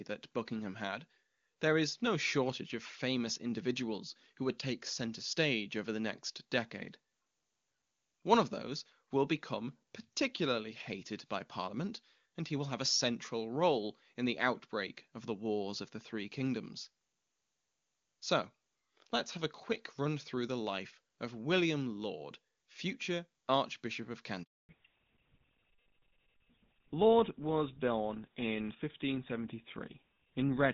that Buckingham had, there is no shortage of famous individuals who would take centre stage over the next decade. One of those will become particularly hated by Parliament, and he will have a central role in the outbreak of the Wars of the Three Kingdoms. So, let's have a quick run through the life of William Laud, future Archbishop of Canterbury. Laud was born in 1573 in